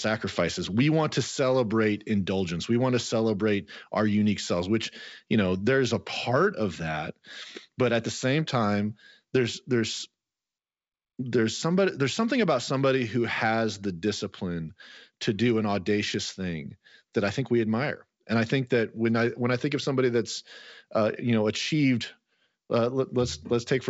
sacrifices. We want to celebrate indulgence. We want to celebrate our unique selves, which, you know, there's a part of that, but at the same time, there's there's there's somebody there's something about somebody who has the discipline to do an audacious thing that I think we admire. And I think that when I when I think of somebody that's uh, you know achieved uh, let, us let's, let's take for